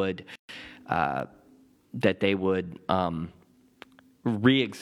would uh, that they would um, re-examine